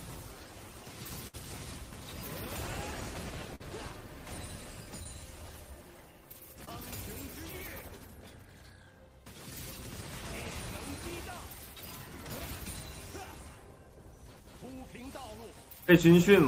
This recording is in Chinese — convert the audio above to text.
平道路。被军训